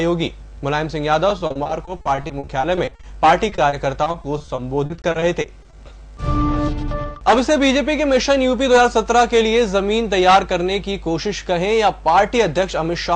होगी मुलायम सिंह यादव सोमवार को पार्टी मुख्यालय में पार्टी कार्यकर्ताओं को संबोधित कर रहे थे अब इसे बीजेपी के मिशन यूपी 2017 के लिए जमीन तैयार करने की कोशिश कहें या पार्टी अध्यक्ष अमित शाह